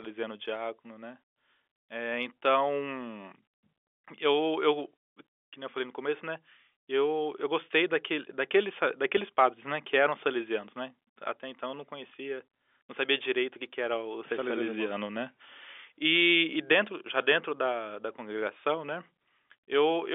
salesiano diácono, né? É, então, eu, eu, que nem eu falei no começo, né? Eu, eu gostei daquele, daqueles, daqueles padres, né? Que eram salesianos, né? Até então eu não conhecia, não sabia direito o que, que era o, o salesiano, é salesiano, né? E, e dentro, já dentro da, da congregação, né? Eu,